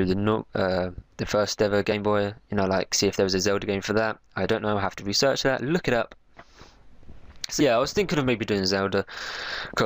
the uh, the first ever Game Boy, you know, like see if there was a Zelda game for that. I don't know, I have to research that, look it up. So yeah, I was thinking of maybe doing Zelda,